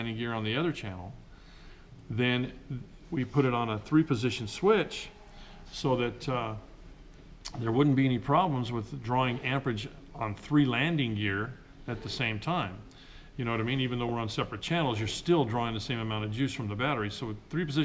landing gear on the other channel, then we put it on a three position switch so that uh, there wouldn't be any problems with drawing amperage on three landing gear at the same time. You know what I mean? Even though we're on separate channels, you're still drawing the same amount of juice from the battery. So with three position